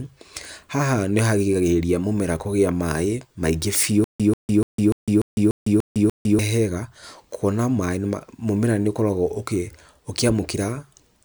Haha nĩharigagĩrĩria mũmera kũgĩa maĩ maingĩ biũ, hega kuona maĩ, mũmera nĩũkoragwo ũkĩamũkĩra